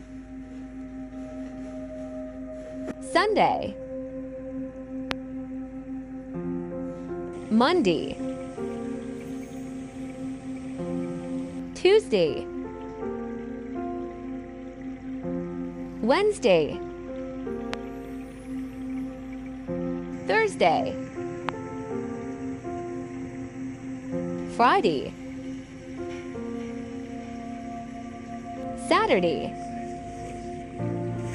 Sunday Monday Tuesday Wednesday Thursday Friday Saturday,